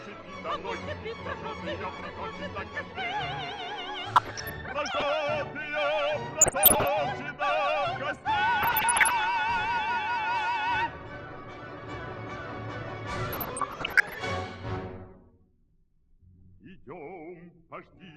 и домой. Прошу ее прикончить так костей. Прошу ее проточить до костей. Идем,